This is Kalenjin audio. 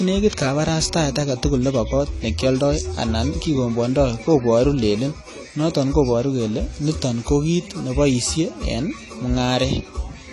nekit kabarastaet agetugul nebo got nekioldoi anan kikombwondo kobooru leliin, noton koboru kele niton ko kit neboisien en mung'aret.